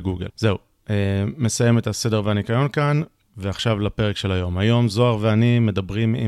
בגוגל. זהו, אה, מסיים את הסדר והניקיון כאן, ועכשיו לפרק של היום. היום זוהר ואני מדברים עם